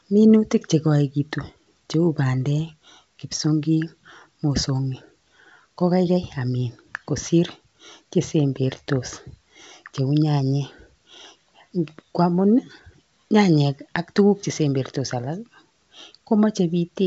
Minutik che koekitu cheu bandek, kipsongik, mosongik, ko kaikai kosir chesembertos, cheu nyanyek ngamun ii nyayek ak tuguk chesembertos komoche bitet